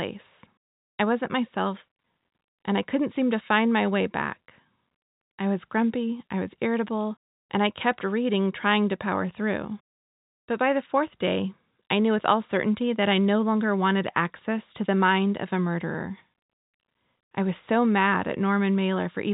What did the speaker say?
place. I wasn't myself, and I couldn't seem to find my way back. I was grumpy, I was irritable, and I kept reading, trying to power through. But by the fourth day, I knew with all certainty that I no longer wanted access to the mind of a murderer. I was so mad at Norman Mailer for